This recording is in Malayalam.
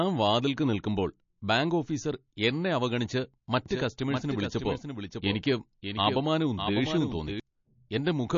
വാതിൽക്കൽ നിൽക്കുമ്പോൾ ബാങ്ക് ഓഫീസർ എന്നെ അവഗണിച്ച് മറ്റ് കസ്റ്റമേഴ്സിനെ വിളിച്ചപ്പോ എനിക്ക് അപമാനവും ദേഷ്യവും തോന്നി, എന്റെ മുഖം